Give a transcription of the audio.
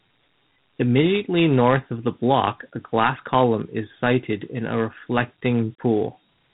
Immediately north of the block, a glass column is sited in a reflecting pool.